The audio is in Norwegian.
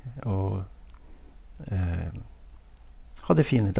Og hadde fine